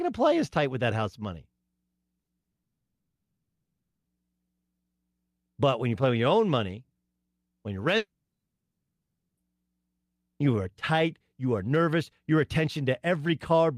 going to play as tight with that house money. But when you play with your own money, when your rent's you are tight. You are nervous. Your attention to every car